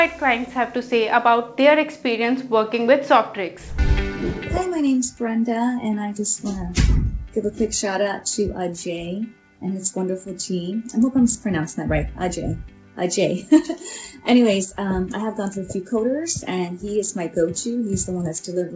clients have to say about their experience working with Softtrix. Hi, my name's Brenda and I just want to give a quick shout out to Ajay and his wonderful team. I hope I'm pronouncing that right. Ajay. Ajay. Anyways, um, I have gone through a few coders and he is my go-to. He's the one that's delivering